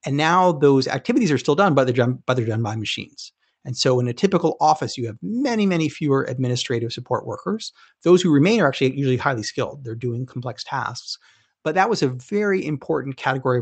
And now those activities are still done, but they're done, but they're done by machines. And so in a typical office, you have many, many fewer administrative support workers. Those who remain are actually usually highly skilled. They're doing complex tasks. But that was a very important category